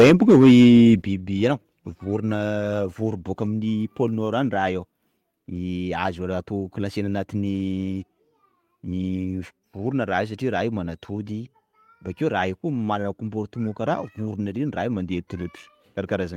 boka biby hainao, vorona vorona boaka aminy Pôly Nord any raha io, azo atao classena anaty ii vorona raha io satria raha io manatody, bokeo koa raha io manana comportement karah vorona reny raha io mandeh, karakarah